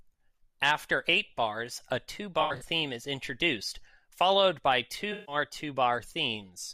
After eight bars, a two-bar theme is introduced, followed by two more two-bar themes.